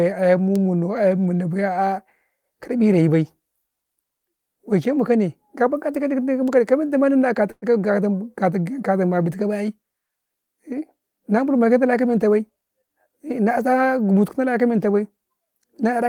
bay, ayan munau, ayan munai bay, mi kane ga bakkatu ka na bulma kai maka men bai, gi ki can yee, amman ka men ta bay, anca